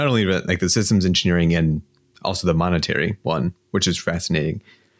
not only like the systems engineering and also the monetary one, which is fascinating.